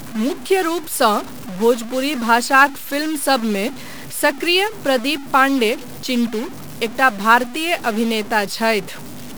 मुख्य रूपसँ भोजपुरी भाषाक फिल्मसभमे सक्रिय प्रदीप पाण्डे 'चिंटू' एकटा भारतीय अभिनेता छथि।